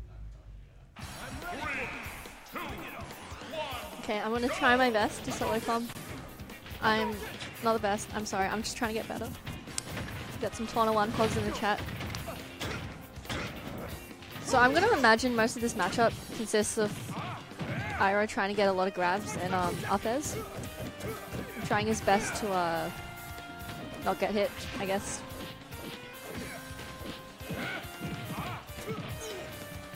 okay, I'm gonna try my best to solo farm. I'm not the best. I'm sorry. I'm just trying to get better. Got some Tana 1 pods in the chat. So I'm going to imagine most of this matchup consists of Iroh trying to get a lot of grabs and um, up airs trying his best to uh, not get hit, I guess.